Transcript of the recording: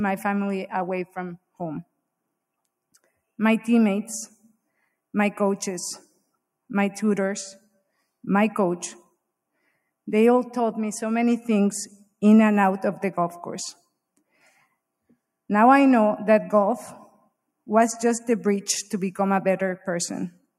my family away from home. My teammates, my coaches, my tutors, my coach. They all taught me so many things in and out of the golf course. Now I know that golf was just the bridge to become a better person.